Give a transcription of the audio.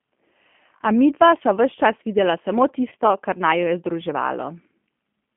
A midva sva ves čas videla samo tisto, kar naju je združevalo.